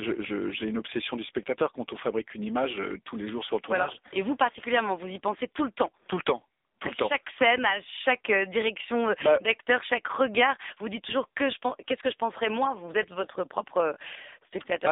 j'ai une obsession du spectateur. Quand on fabrique une image tous les jours sur le tournage. Et vous, particulièrement, vous y pensez tout le temps. Tout le temps. Tout à temps. chaque scène, à chaque euh, direction euh, bah d'acteur, chaque regard, vous dites toujours que je pense, qu'est-ce que je penserais moi Vous êtes votre propre euh, spectateur.